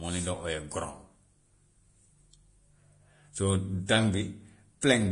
moom lañu doon ooyee goroŋ. So daŋ bi, pleŋ